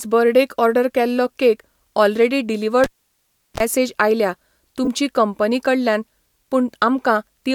बर्डेक order केल्लो cake already delivered message आयल्यां तुमची कंपनी कडल्यान पूण आमकां ती